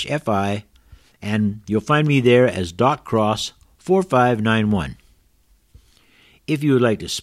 fi, and you'll find me there as Doc Cross 4591. If you would like to